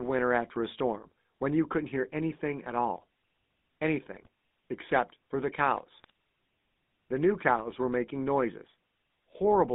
winter after a storm when you couldn't hear anything at all. Anything, except for the cows. The new cows were making noises, horrible